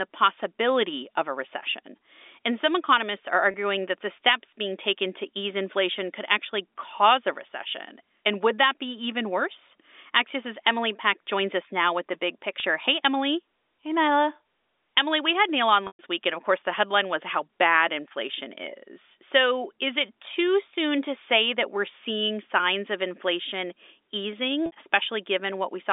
the possibility of a recession. And some economists are arguing that the steps being taken to ease inflation could actually cause a recession. And would that be even worse? Axios's Emily Peck joins us now with the big picture. Hey, Emily. Hey, Niala. Emily, we had Neil on last week, and of course, the headline was how bad inflation is. So, is it too soon to say that we're seeing signs of inflation easing, especially given what we saw